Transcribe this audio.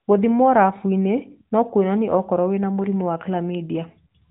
Gũthimwo rabu-inĩ no kũonanie okorwo wĩna mũrimũ wa Chlamydia.